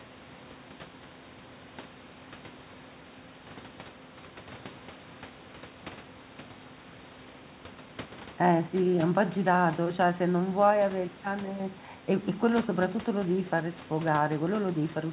Eh sì, è un po' agitato, cioè se non vuoi avere il cane e, e quello soprattutto lo devi fare sfogare, quello lo devi far